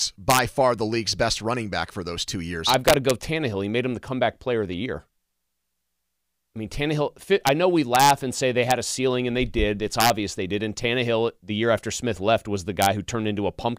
by far the league's best running back for those two years. I've got to go Tannehill. He made him the comeback player of the year. I mean, Tannehill, I know we laugh and say they had a ceiling, and they did. It's obvious they did. And Tannehill, the year after Smith left, was the guy who turned into a pumpkin